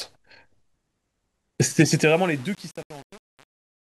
C'était c'était vraiment les deux qui se tapaient entre eux, tu vois. Et t'as évidemment